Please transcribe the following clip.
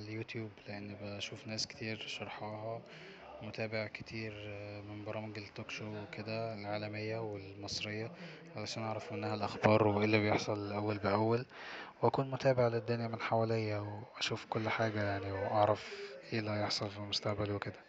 اليوتيوب لاني بشوف ناس كتير شارحاها متابع كتير من برامج التوك شو العالمية والمصرية علشان اعرف منها الاخبار واي اللي بيحصل اول واكون متابع للدنيا من حواليا وأشوف كل حاجة يعني واعرف اي اللي هيحصل في المستقبل وكده